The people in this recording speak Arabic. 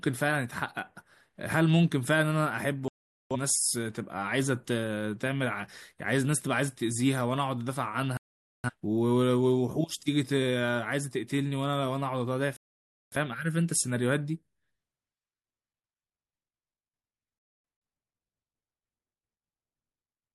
فعلا يتحقق هل ممكن فعلا انا احب وناس تبقى عايزه ت- تعمل ع- عايز ناس تبقى عايزه تاذيها وانا اقعد ادافع عنها و- و- ووحوش تيجي ت... عايزه تقتلني وانا وانا اقعد ادافع فاهم عارف انت السيناريوهات دي